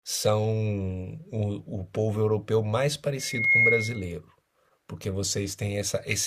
são o, o povo europeu mais parecido com o brasileiro, porque vocês têm essa, esse,